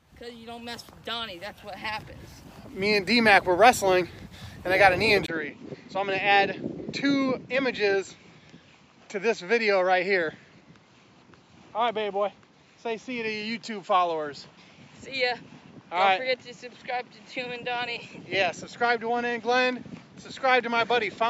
you don't mess with Donnie, that's what happens. Me and D-Mac were wrestling, and I got a knee injury. So I'm gonna add two images to this video right here. All right, baby boy. Say see you to your YouTube followers. See ya. All Don't right. forget to subscribe to Tim and Donnie. Yeah, subscribe to One and Glen. Subscribe to my buddy